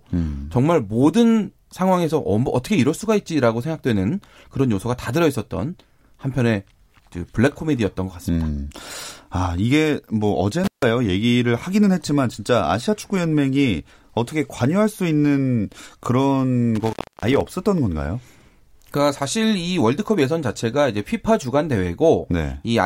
음. 정말 모든 상황에서 어, 떻게 이럴 수가 있지라고 생각되는 그런 요소가 다 들어 있었던 한편의 그 블랙 코미디였던 것 같습니다. 음. 아 이게 뭐 어젠가요 얘기를 하기는 했지만 진짜 아시아 축구 연맹이 어떻게 관여할 수 있는 그런 없었던 건가요? 그니까 사실 이 월드컵 예선 자체가 이제 피파 주간 대회고 네. 이